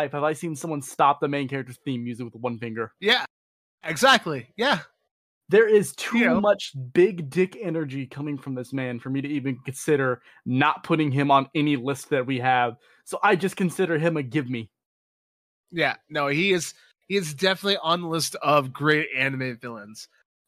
have I seen someone stop the main character's theme music with one finger. Yeah, Exactly. Yeah. There is too you know. much big dick energy coming from this man for me to even consider not putting him on any list that we have. So I just consider him a give me. Yeah, no, he is he is definitely on the list of great anime villains.